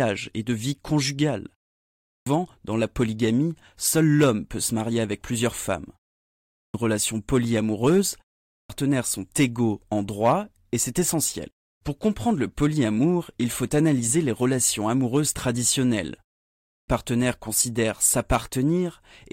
et de vie conjugale. Souvent, dans la polygamie, seul l'homme peut se marier avec plusieurs femmes. relation polyamoureuse, partenaires sont égaux en droit et c'est essentiel. Pour comprendre le polyamour, il faut analyser les relations amoureuses traditionnelles, partenaires considèrent s'appartenir